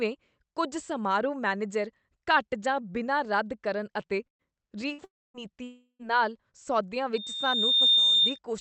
ਕੁੱਝ ਸਮਾਰੋਹ ਮੈਨੇਜਰ ਘੱਟ ਜਾਂ ਬਿਨਾਂ ਰੱਦ ਕਰਨ ਅਤੇ ਰਿਫੰਡ ਨੀਤੀਆਂ ਨਾਲ ਸੌਦਿਆ ਵਿੱਚ ਸਾਨੂੰ ਫਸਾਉਣ ਦੀ